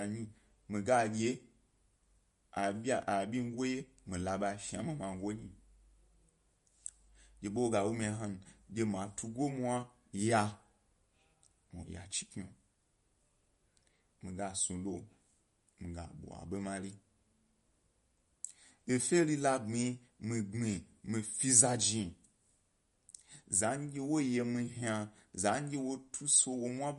nyi, mi ga dye binyigo wye milaba shna mi mago nyi dye ḃo woga wu mi hna, dye ma tugomwa ya chi kai, mi gas nu lo mi ga bwa ḃo mari. Dye efe rilabmi sa mi gbmi mi fe zajni, sandye wo mu